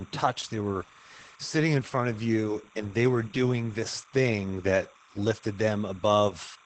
and touch? They were sitting in front of you and they were doing this thing that lifted them above